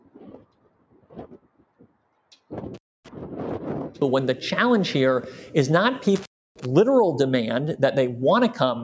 But when the challenge here is not people's literal demand that they want to come,